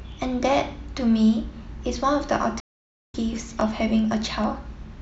and that to me is one of the ultimate gifts of having a child